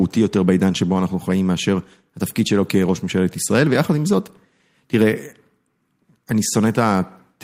יותר בעידן שבו אנחנו חיים מאשר התפקיד שלו כראש ממשלת ישראל, ויחד עם זאת, תראה, אני שונא את